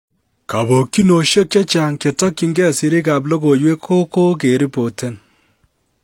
Kobokyinosiek chechang che tokyinge siriikab logoiywek kogokeripoten